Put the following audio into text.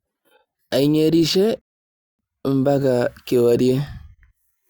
Aigerishe ampaka kewarie.